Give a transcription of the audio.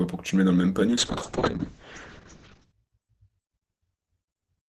pas pour que tu le mets dans le même panier, c'est pas trop pareil, mais.